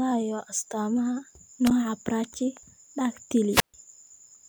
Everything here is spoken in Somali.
iyo astaamaha nooca Brachydactyly